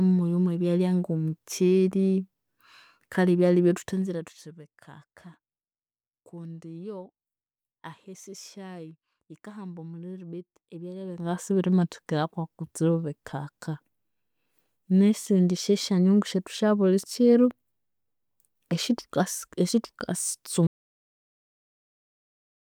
mwebyalya ngomutseli, kale ebyalya ebyathuthanzire thuthi bikaka kundi iyo ahisi syayu yikahamba oumuliro betu ebyalya sibirimathiraku kutsibu bikaka. Nesindi syesyanyungu syethu esyabulikyiro, esyuthukasi esyuthakasitsumbaku